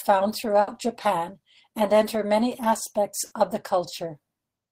found throughout Japan and enter many aspects of the culture.